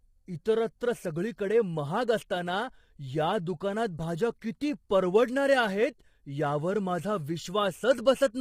इतरत्र सगळीकडे महाग असताना या दुकानात भाज्या किती परवडणाऱ्या आहेत यावर माझा विश्वासच बसत